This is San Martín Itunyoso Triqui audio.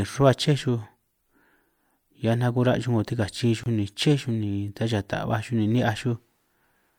rruhua aché chuj hiaj nagura' chuj ngo tikachi chuj ni ché chuj ni nda yata' baj chuj ni ni'hiaj chuj